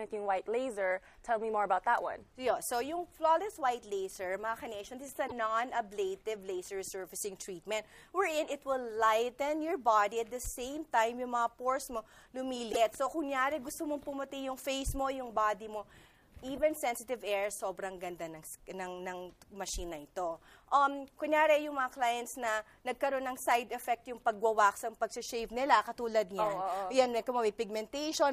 yung white laser, tell me more about that one. Yeah, so yung flawless white laser, mga kanation, this is a non-ablative laser surfacing treatment wherein it will lighten your body at the same time yung mga pores mo lumiliit. So kunyari gusto mong pumuti yung face mo, yung body mo, even sensitive air, sobrang ganda ng, ng, ng machine na ito. Um, kunyari, yung mga clients na nagkaroon ng side effect yung pagwawax ang pag-shave nila, katulad niyan. Oh, oh, oh. Yan, may, pigmentation,